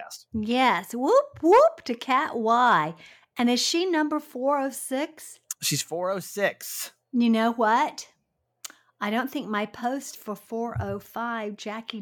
Yes. Whoop whoop to Cat Y. And is she number 406? She's 406. You know what? I don't think my post for 405 Jackie